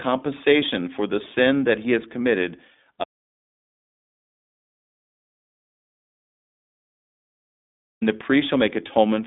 compensation for the sin that he has committed a and the priest shall make atonement